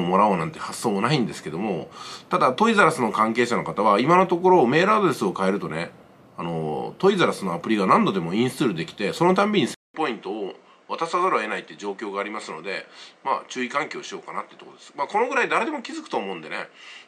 もらおうなんて発想もないんですけども、ただトイザラスの関係者の方は、今のところメールアドレスを変えるとね、あの、トイザラスのアプリが何度でもインストールできて、そのたんびに1000ポイントを渡さざるを得ないって状況がありますので、まあ注意喚起をしようかなってとこです。まあこのぐらい誰でも気づくと思うんでね、